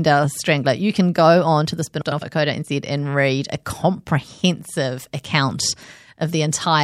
Ferndale Strangler, you can go on to the spinoff.co.nz and read a comprehensive account of the entire